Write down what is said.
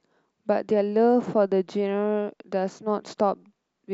but their love for the genre does not stop with